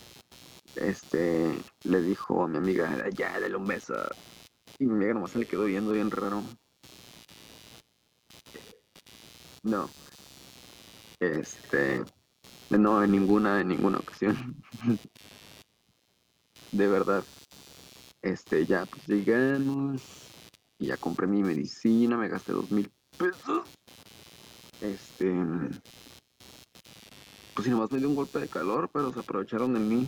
este, le dijo a mi amiga, ya, dale un beso. Y mi amiga nomás se le quedó viendo bien raro. No, este, no, en ninguna, en ninguna ocasión, de verdad. Este, ya, pues llegamos y ya compré mi medicina, me gasté dos mil pesos. Este, pues si nomás me dio un golpe de calor, pero se aprovecharon de mí.